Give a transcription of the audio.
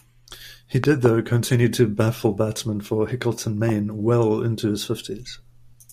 He did, though, continue to baffle batsmen for Hickleton Main well into his fifties.